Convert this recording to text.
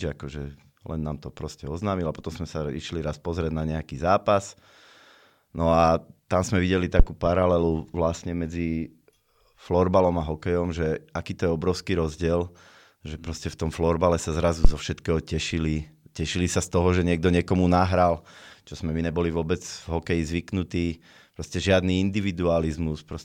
akože len nám to proste oznámil a potom sme sa išli raz pozrieť na nejaký zápas. No a tam sme videli takú paralelu vlastne medzi florbalom a hokejom, že aký to je obrovský rozdiel, že proste v tom florbale sa zrazu zo všetkého tešili, tešili sa z toho, že niekto niekomu nahral, čo sme my neboli vôbec v hokeji zvyknutí. Proste žiadny individualizmus, proste